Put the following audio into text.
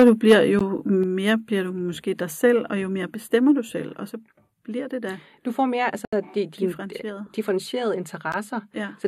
du bliver, jo mere bliver du måske dig selv, og jo mere bestemmer du selv, og så bliver det da Du får mere altså, de, din, differentierede. differentierede interesser. Ja. Så